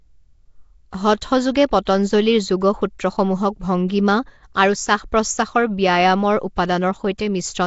হঠ যোগে পতঞ্জলীৰ যোগ সূত্ৰসমূহক ভংগিমা আৰু শ্বাসপ্ৰশ্বাসৰ ব্যায়ামৰ উপাদানৰ সৈতে মিশ্ৰণ